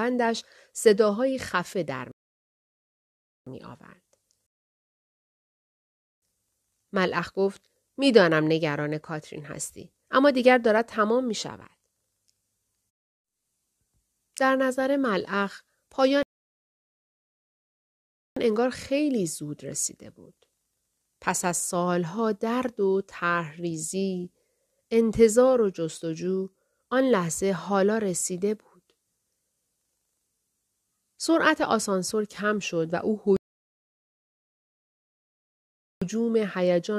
صداهای خفه در می آورد. ملخ گفت میدانم نگران کاترین هستی اما دیگر دارد تمام می شود. در نظر ملخ پایان انگار خیلی زود رسیده بود. پس از سالها درد و تحریزی، انتظار و جستجو آن لحظه حالا رسیده بود. سرعت آسانسور کم شد و او حجوم هیجان